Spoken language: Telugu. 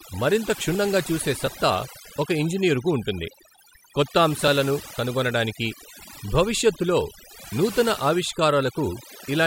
మరింత క్షుణ్ణంగా చూసే సత్తా ఒక ఇంజినీరుకు ఉంటుంది, కొత్త అంశాలను కనుగొనడానికి, భవిష్యత్తులో నూతన ఆవిష్కారాలకు